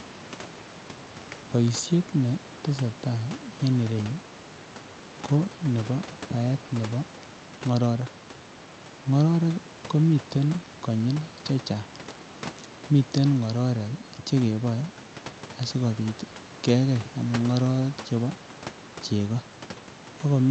Boishet netesetai en ireyu ko nebo baet nebo ngororek, ngororek komiten konyil chechang miten ngororek che keboe asikopit kegei anan ngororek chebo chego,